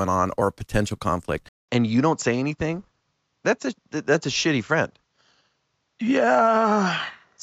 on or potential conflict and you don't say anything, that's a that's a shitty friend. Yeah.